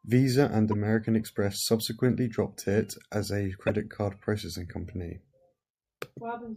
Visa and American Express subsequently dropped it as a credit card processing company.